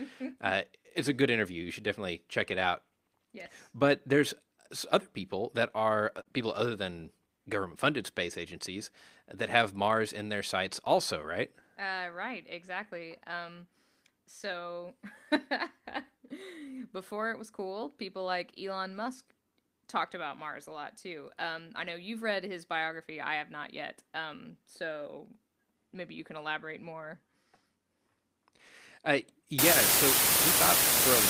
uh, it's a good interview. You should definitely check it out. Yes. But there's other people that are uh, people other than government-funded space agencies that have Mars in their sights, also, right? Uh, right, exactly. Um, so. Before it was cool, people like Elon Musk talked about Mars a lot too. Um, I know you've read his biography. I have not yet. Um, so maybe you can elaborate more. Uh, yeah. So he thought for a long